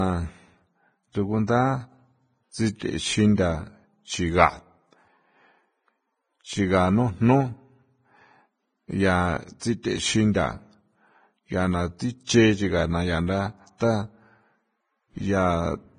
na rugunda sithe xintha xiga xiga jnu jnu ya tsithe xintha ya na thi nche chigana ya ntha ta ya